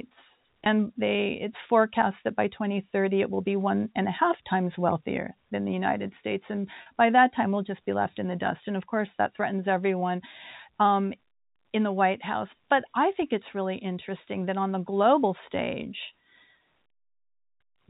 And they, it's forecast that by 2030 it will be one and a half times wealthier than the United States. And by that time, we'll just be left in the dust. And of course, that threatens everyone. Um, in the White House. But I think it's really interesting that on the global stage,